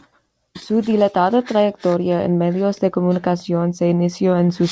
Su dilatada trayectoria en medios de comunicación se inició en su